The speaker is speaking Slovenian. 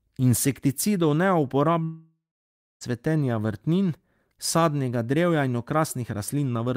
Insekticidov ne uporabljamo cvetenja vrtnin, sadnega drevja in okrasnih rastlin na